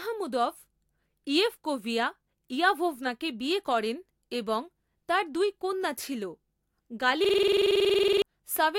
Mahmudov, Yevkoviya Yavovna কে বিয়ে করেন এবং তার দুই কন্যা ছিল, গালিনা